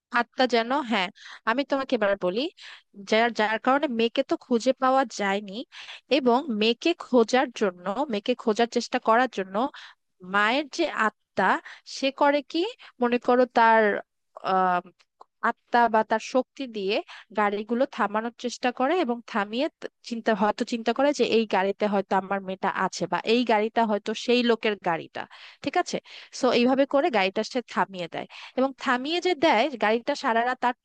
আত্মা যেন হ্যাঁ আমি তোমাকে এবার বলি যার যার কারণে মেয়েকে তো খুঁজে পাওয়া যায়নি এবং মেয়েকে খোঁজার জন্য মেয়েকে খোঁজার চেষ্টা করার জন্য মায়ের যে আত্মা সে করে কি মনে করো তার আহ আত্মা বা তার শক্তি দিয়ে গাড়িগুলো থামানোর চেষ্টা করে এবং থামিয়ে ত- চিন্তা হয়তো চিন্তা করে যে এই গাড়িতে হয়তো আমার মেয়েটা আছে বা এই গাড়িটা হয়তো সেই লোকের গাড়িটা ঠিক আছে সো এইভাবে করে গাড়িটা সে থামিয়ে দেয় এবং থামিয়ে যে দেয় গাড়িটা সারা রাত আর